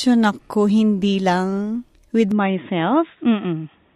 ako hindi lang with myself, Mm-mm.